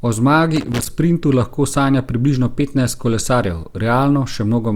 O zmagi v sprintu lahko sanja približno petnajst kolesarjev, realno še mnogo